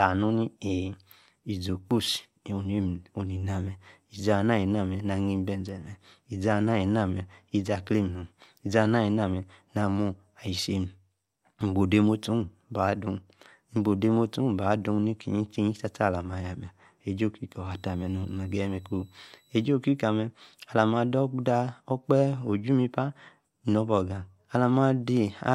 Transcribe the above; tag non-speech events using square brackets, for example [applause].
Izi-okpasi, izi-annaa alinaamee naa-anim-bi eze-annag mee-izi anaa alinamec, 1zaklam-nom zi-anaa alinauske, nan amu ayisimm, bi-ode- Mosti-Oh ban doo, ibi- Odemosti baa do ikiy-likingi waa, esi okikor asamee, eji Okikor asamee [unintelligible] eji onika amee [unintelligible] okpahe ojumipa-inobegaa alamí-daa-ada